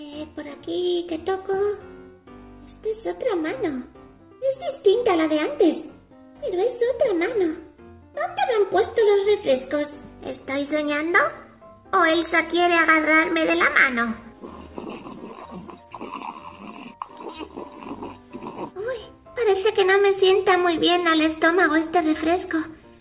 Eh, por aquí, ¿qué toco? Esta es otra mano. Es distinta a la de antes, pero es otra mano. ¿Dónde han puesto los refrescos? ¿Estoy soñando? ¿O Elsa quiere agarrarme de la mano? Uy, parece que no me sienta muy bien al estómago este refresco.